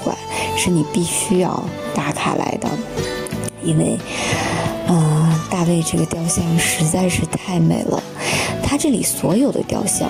馆是你必须要打卡来的，因为，呃，大卫这个雕像实在是太美了。它这里所有的雕像，